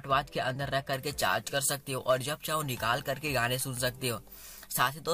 watch के अंदर रख करके चार्ज कर सकते हो और जब चाहो निकाल करके गाने सुन सकते हो साथ ही